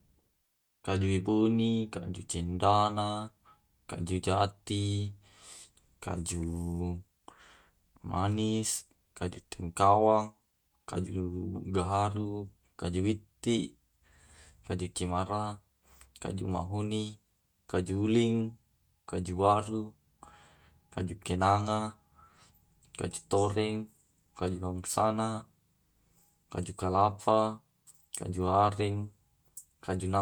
Kaju boni, kaju cendana, kaju jati, kaju manis, kaju tingkawang, kaju udaharu, kaju bitti, kaju cimara, kaju mahoni. kaju uling, kaju waru, kaju kenanga, kaju toreng, kaju mabeksana, kaju kelapa, kaju areng, kaju